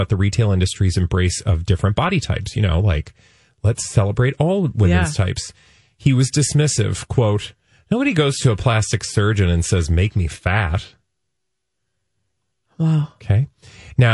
about the retail industry's embrace of different body types. You know, like let's celebrate all women's yeah. types. He was dismissive. Quote: Nobody goes to a plastic surgeon and says, "Make me fat." Wow. Okay.